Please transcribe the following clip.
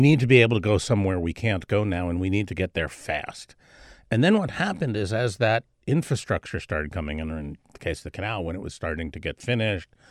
need to be able to go somewhere we can't go now, and we need to get there fast. And then what happened is, as that infrastructure started coming in, or in the case of the canal, when it was starting to get finished,